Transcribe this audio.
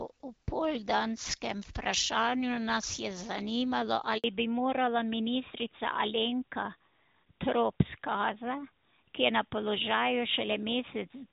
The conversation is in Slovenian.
opoldanskem vprašanju nas je zanimalo, ali bi morala ministrica Alenka Trop Skaza, ki je na položaju šele mesec